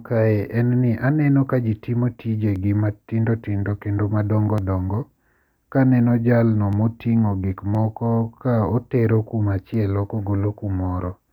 kae en ni aneno ka ji timo tijegi matindotindo kendo madongodongo kaneno jalno moting'o gikmoko ka otero kumachielo kogolo kumoro.